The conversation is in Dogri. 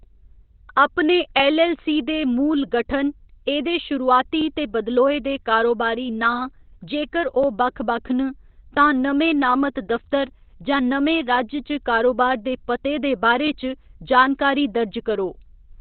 अपने ऐल्ल.ऐल्ल.सी. दे मूल गठन, एह्‌‌‌दे शुरुआती ते बदलोए दे कारोबारी नांऽ, जेकर ओह्‌‌ बक्ख बक्ख न, तां नमें नामत दफतर, जां नमें राज्य च कारोबार दे पते दे बारे च जानकारी दर्ज करो।